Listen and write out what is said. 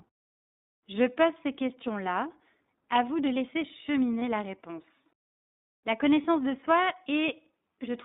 Je pose ces questions-là, à vous de laisser cheminer la réponse. La connaissance de soi est, je